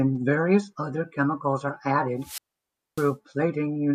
various other chemicals are added plating